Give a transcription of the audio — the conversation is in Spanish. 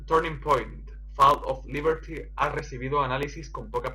"Turning Point: Fall of Liberty" ha recibido análisis con poca